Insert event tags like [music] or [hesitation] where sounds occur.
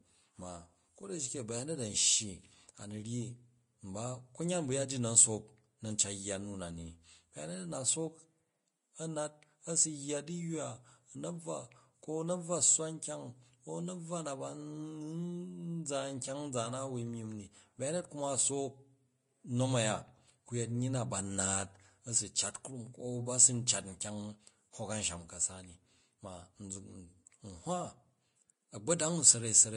koda shike ba̱yanyet a̱n shyi a nu̱ ryyi nba, konyan bu̱ yya ji nan sook na cat yya nnu na ni, ba̱yanyet a̱ na sook a̱ nat a̱suyya du̱yywa ko u̱ na̱bvwa sswa nkyang ko u̱ na̱bvwa na ba̱n [hesitation] nan za nkyang nzaan na wui myimm ni, ba̱ngangyet kuma a̱ sook, nom a̱ya ku̱ yet nyyi na ba nnat a̱ su cat kram ko ba sun cat nkyang hok a̱nsham ka̱sa ni, ma nzuk nhwa a̱gba̱blang u sarai,